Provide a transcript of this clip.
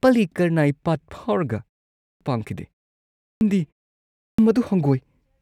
ꯄꯜꯂꯤꯀꯔꯅꯥꯏ ꯄꯥꯠ ꯐꯥꯎꯔꯒ ꯄꯥꯝꯈꯤꯗꯦ ꯃꯔꯝꯗꯤ ꯑꯗꯨ ꯍꯪꯒꯣꯏ꯫